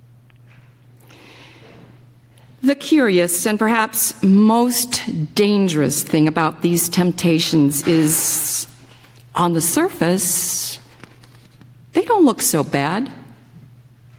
The curious and perhaps most dangerous thing about these temptations is on the surface, they don't look so bad.